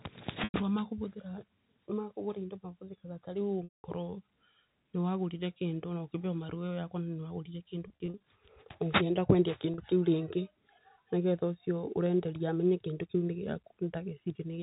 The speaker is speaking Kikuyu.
Marũa ma kũgũra indo mahũthĩkaga ta rĩu ũngĩkorwo nĩwagũrire kĩndũ na kũheyo marũa makuonania nĩwagũrire kĩndũ kĩu, ũngĩenda kwendia kĩndũ kĩu rĩngĩ nĩgetha ũcio ũrenderia amenye kĩndũ kĩu nĩ gĩaku ndagecirie nĩ